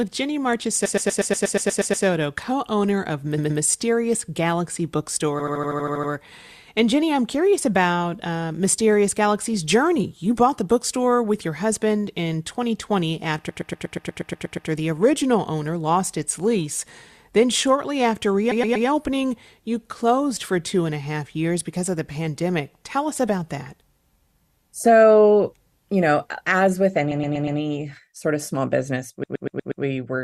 with Jenny Marchisotto, co owner of Mysterious Galaxy Bookstore. And Jenny, I'm curious about uh, Mysterious Galaxy's journey. You bought the bookstore with your husband in 2020 after the original owner lost its lease. Then, shortly after reopening, you closed for two and a half years because of the pandemic. Tell us about that. So, you know, as with any sort of small business, we were